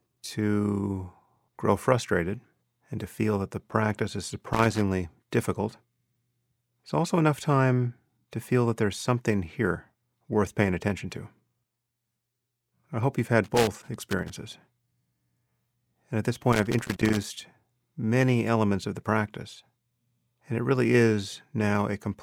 to grow frustrated and to feel that the practice is surprisingly difficult. It's also enough time to feel that there's something here worth paying attention to. I hope you've had both experiences. And at this point, I've introduced many elements of the practice. And it really is now a